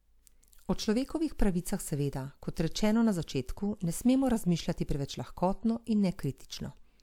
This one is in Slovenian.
O človekovih pravicah seveda, kot rečeno na začetku, ne smemo razmišljati preveč lahkotno in nekritično.